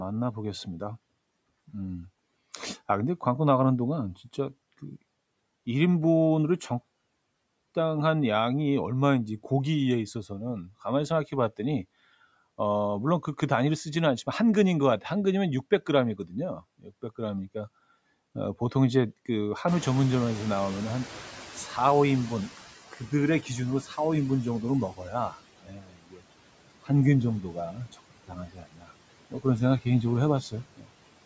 만나보겠습니다. 음. 아, 근데 광고 나가는 동안 진짜 그 1인분으로 적당한 양이 얼마인지 고기에 있어서는 가만히 생각해 봤더니 어, 물론 그, 그 단위를 쓰지는 않지만 한 근인 것 같아요. 한 근이면 600g이거든요. 600g이니까 어, 보통 이제 그 한우 전문점에서 나오면 한 4, 5인분 그들의 기준으로 4, 5인분 정도는 먹어야 예, 이게 한균 정도가 적당하지 않나. 뭐 그런 생각 개인적으로 해봤어요. 네.